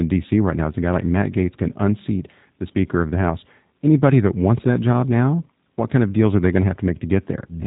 D.C. right now. Is a guy like Matt Gaetz can unseat the Speaker of the House. Anybody that wants that job now, what kind of deals are they going to have to make to get there? Mm-hmm.